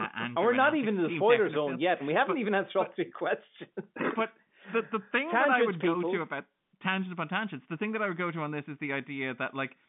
uh, Andrew. we're and not even in the spoiler zone yet, and we haven't but, even answered all three questions. But the the thing that I would people. go to about tangents upon tangents, the thing that I would go to on this is the idea that like